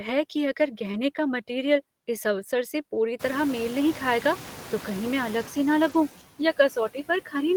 है कि अगर गहने का मटीरियल इस अवसर से पूरी तरह मेल नहीं खाएगा तो कहीं मैं अलग सी न लगूं या कसौटी पर खरी न